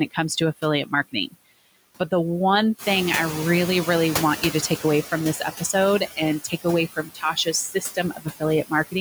it comes to affiliate marketing. But the one thing I really, really want you to take away from this episode and take away from Tasha's system of affiliate marketing